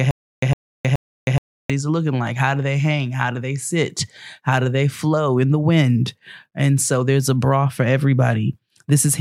titties are looking like. How do they hang? How do they sit? How do they flow in the wind? And so there's a bra for everybody. This is